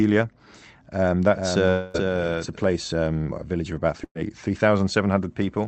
Um, that's a, uh, it's a place, um, a village of about 3,700 3, people.